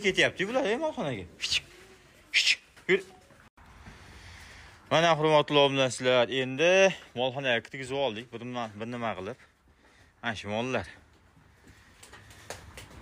ketyaptiku bular mehmonxonaga yur mana hurmatli obunachilar endi molxonaga kirgizib oldik bir nima qilib Mana shu mollar